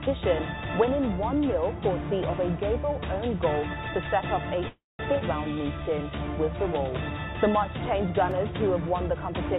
competition winning 1-0 courtesy of a Gabriel own goal to set up a fifth round meeting with the Wolves. The much changed Gunners, who have won the competition